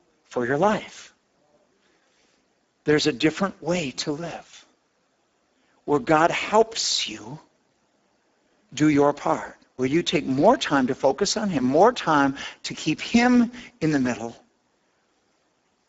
for your life. There's a different way to live where God helps you do your part, where you take more time to focus on Him, more time to keep Him in the middle,